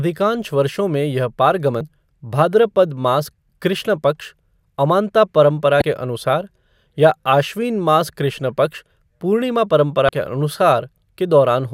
अधिकांश वर्षों में, यह पारगमन भाद्रपद मास कृष्ण पक्ष अमांता परंपरा के अनुसार या आश्विन मास कृष्ण पक्ष पूर्णिमा परंपरा के अनुसार के दौरान